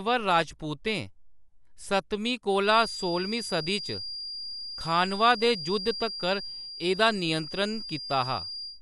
राजपूतें सतमीं कोला सोह्लमीं सदी च खानवा दे जुद्ध तक्कर एह्‌‌‌दा नियंत्रण कीता हा।